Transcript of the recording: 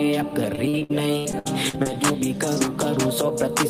अब गरीब नहीं मैं जो भी करूँ करूँ सौ प्रतिशत